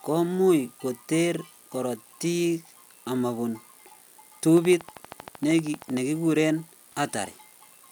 komuch koter korotik amobun tubit nekikuren artery